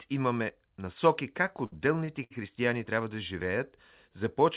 имаме насоки как отделните християни трябва да живеят, започвайки